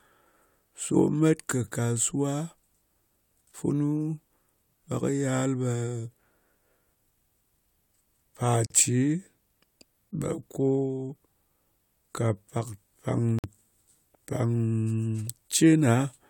So met kɨ kasuwa funu, ɓe kɨ yal ɓe, pa ce ɓe ka pangcena,